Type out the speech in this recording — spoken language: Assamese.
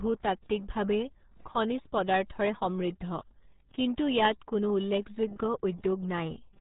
ভূতাত্ত্বিকভাৱে খনিজ পদাৰ্থৰে সমৃদ্ধ, কিন্তু ইয়াত কোনো উল্লেখযোগ্য উদ্যোগ নাই।